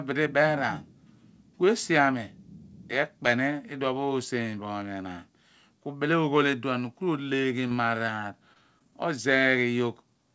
bid ibeeraan ku esi aami ekepeni idun pho ooseeny pho vony pho enaan ai bile oghol idum ku ro leghi ima araar. ozeeghi yogh